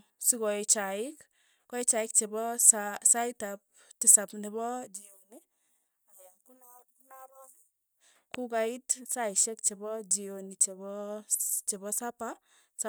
sikoee chaik, koee chaik chepo saa sait ap tisap nepo jioni, aya kona konarook, kokait saishek chepo jioni chepo s sapa, sa